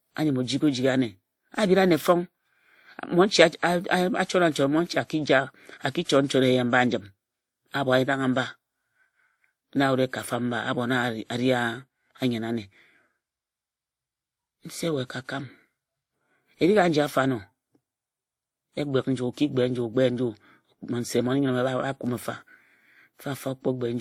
a ehibhe a bhira ane fong, a bhira ane fong, mmonche a chora nchot mmonche a ki chot nchot eye mba njim, abho a rangha mba na wut e ka fam mba, abho na a ri a nnyen ane. Nse we ka kam. Eri k agi afo ano e gbek nju, o ki gbe nju se mm on-i-nnyen ome bak ba kumi mfa, mfafa o kpo gbe nju